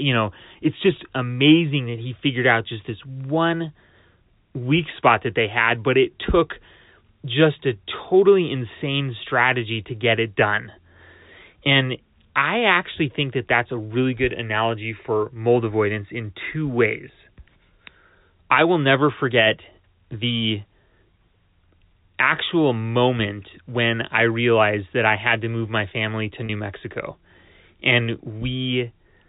you know it's just amazing that he figured out just this one weak spot that they had but it took just a totally insane strategy to get it done and i actually think that that's a really good analogy for mold avoidance in two ways i will never forget the actual moment when i realized that i had to move my family to new mexico and we